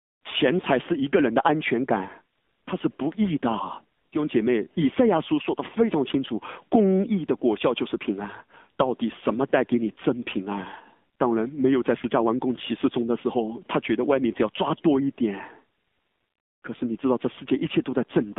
钱财是一个人的安全感，它是不义的。弟兄姐妹，以赛亚书说的非常清楚，公义的果效就是平安。到底什么带给你真平安？上人没有在十迦完工启示中的时候，他觉得外面只要抓多一点。可是你知道，这世界一切都在震